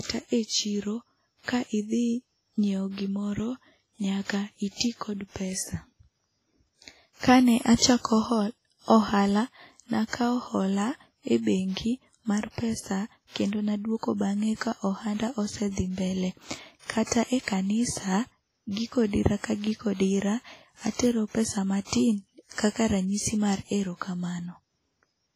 kata e chiro ka idhi nyiewo gimoro nyaka iti kod pesa. Kane achako ohala nakawo hola e bengi mar pesa kendo naduoko bang'e ka ohanda osedhi pesa kata e kanisa giko odira ka giko odira atero pesa matin kaka ranyisi mar erokamano.